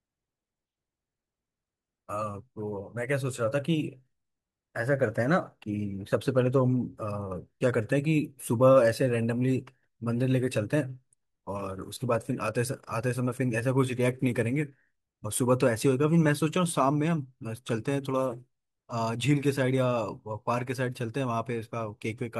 आ, तो मैं क्या सोच रहा था कि ऐसा करते हैं ना कि सबसे पहले तो हम आ, क्या करते हैं कि सुबह ऐसे रैंडमली मंदिर लेके चलते हैं और उसके बाद फिर आते स- आते समय फिर ऐसा कुछ रिएक्ट नहीं करेंगे और सुबह तो ऐसे ही होगा फिर मैं सोच रहा हूँ शाम में हम चलते हैं थोड़ा आ, झील के साइड या पार्क के साइड चलते हैं वहाँ पे इसका केक वेक